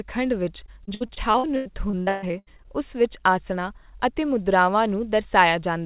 ਝਾਰਖੰਡ ਵਿੱਚ ਜੋ ਛੌ ਨ੍ਰਿਤ ਹੁੰਦਾ ਹੈ ਉਸ ਵਿੱਚ ਆਸਣਾਂ ਅਤੇ ਮੁਦਰਾਵਾਂ ਨੂੰ ਦਰਸਾਇਆ ਜਾਂਦਾ